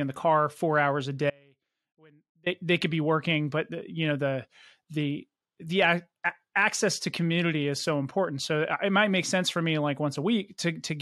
in the car four hours a day they, they could be working, but the, you know, the, the, the a- access to community is so important. So it might make sense for me like once a week to, to